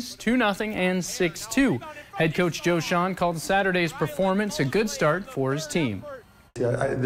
2-0 and 6-2. Head coach Joe Shawhan called Saturday's performance a good start for his team. Yeah, I,